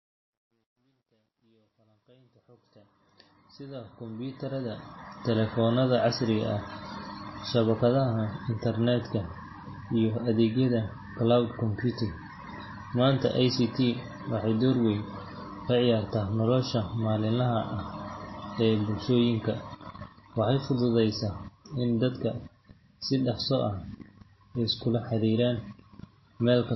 gudbinta, iyo falanqaynta xogta, sida kombiyuutarada, telefoonada casriga ah, shabakadaha internetka, iyo adeegyada cloud computing. Maanta, ICT waxay door weyn ka ciyaartaa nolosha maalinlaha ah ee bulshooyinka. Waxay fududeysay in dadku si dhaqso ah iskula xiriiraan, meel